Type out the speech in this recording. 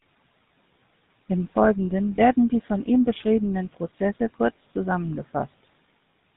Im Folgenden werden die von ihm beschriebenen Prozesse kurz zusammengefasst.